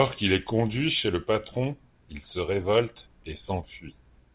qu'il est conduit chez le patron, il se révolte et s'enfuit.